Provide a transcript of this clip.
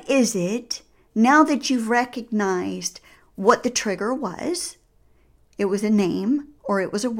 is it now that you've recognized what the trigger was, it was a name or it was a